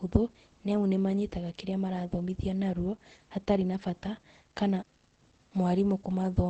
ihũthũ, nĩ amu nĩmanyitaga kĩrĩa marathomithio narũa hatarĩ na bata kana mwarimũ